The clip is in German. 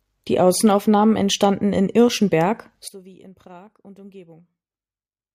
Die Außenaufnahmen entstanden in Irschenberg sowie in Prag und Umgebung.